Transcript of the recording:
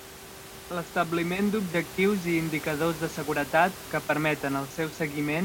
L'establiment d'objectius i indicadors de seguretat que permeten el seu seguiment